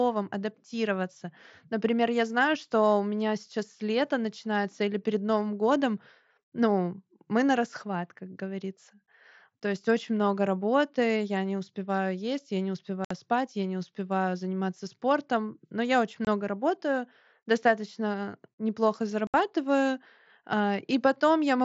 адаптироваться. Например, я знаю, что у меня сейчас лето начинается или перед Новым годом, ну, мы на расхват, как говорится. То есть очень много работы, я не успеваю есть, я не успеваю спать, я не успеваю заниматься спортом, но я очень много работаю, достаточно неплохо зарабатываю, а, и потом я